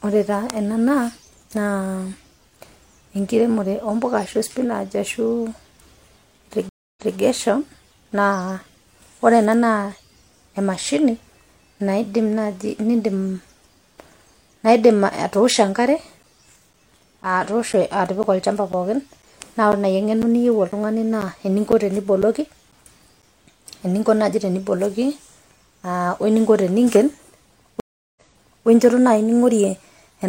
Ore taa ena naa enkiremore ompuka ashu spinach ,ashu irrigation, ore ena naa emashini naidim naji naidim atoosho enkare atoosho atipika olchamba pookin. Na ore nai eng'eno niyieu oltung'ani naa, eninko teniboloki, eninko naji teniboloki, ah weninko teniingen, wenchoto nai ning'orie